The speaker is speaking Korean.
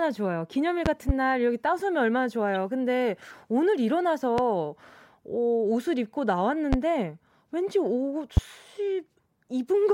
좋아요. 기념일 같은 날 여기 따스우면 얼마나 좋아요. 근데 오늘 일어나서 어, 옷을 입고 나왔는데 왠지 옷이 입은 것